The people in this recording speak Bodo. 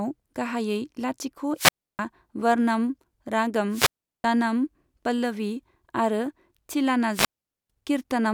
गाहायै लाथिख' वर्नम, रागम, तनम, पल्लवी आरो थिलानाजों कीर्थनम